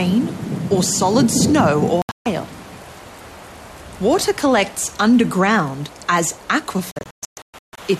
rain or solid snow or hail. Water collects underground as aquifers. It